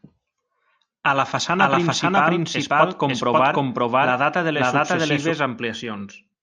A la façana principal es pot comprovar la data de les successives ampliacions.